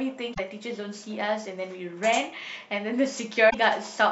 everything that teachers don't see us and then we ran and then the security guard saw